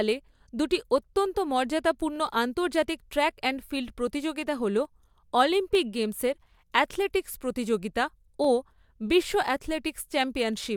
দুটি অত্যন্ত মর্যাদাপূর্ণ আন্তর্জাতিক ট্র্যাক অ্যাণ্ড ফিল্ড প্রতিযোগিতা হল অলিম্পিক গেম্সের অ্যাথলেটিক্স প্রতিযোগিতা ও বিশ্ব অ্যাথলেটিক্স চ্যাম্পিয়নশিপ।